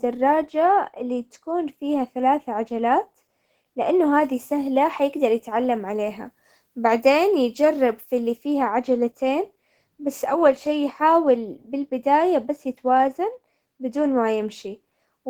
دراجة اللي تكون فيها ثلاثة عجلات، لانه هذي سهلة حيقدر يتعلم عليها، بعدين يجرب في اللي فيها عجلتين بس اول شي يحاول بالبداية بس يتوازن بدون ما يمشي،